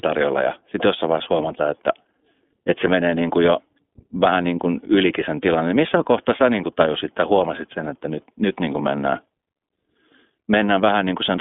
tarjolla ja sitten jossain vaiheessa huomataan, että, että se menee niin kuin jo vähän niin kuin ylikisen tilanne. Niin missä kohtaa sä niin kuin tajusit tai huomasit sen, että nyt, nyt niin kuin mennään, mennään vähän niin kuin sen